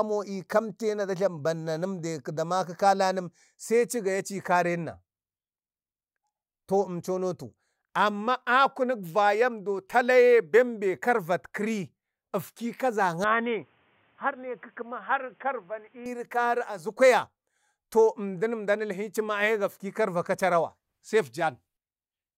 kamo ikamtena da jlamo bannan na deki da maka kala nəm sai aci gayi aci ika renna. To əmchono atu, amma a kunuk vayamdo talaye bembe karvatkari akfi kazamme har naiku kama karvan iri kari azu kwaya to əmdan əmdən ilhici ma ayi gari gafki kurva ka aca rawa, sai efjan.